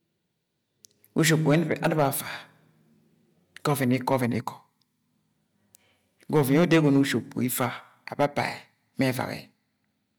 ushi ukpuga anṫp afa gọ ọvẹn ikọ, ọvẹn ikọ, ga ọvẹn yẹ odo ẹgọnọ ushi ukpuga ifa ababẹ ma ẹvak ẹ,